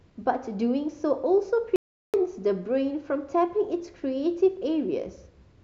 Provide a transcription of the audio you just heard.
but doing so also prevents the brain from tapping its creative areas